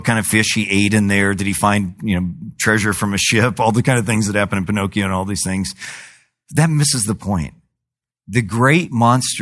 kind of fish he ate in there, did he find, you know, treasure from a ship, all the kind of things that happen in Pinocchio and all these things. That misses the point. The great monster